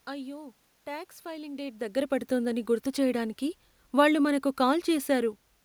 అయ్యో! Tax filing date దగ్గర పడుతోందని గుర్తు చేయడానికి వాళ్ళు మనకి కాల్ చేసారు.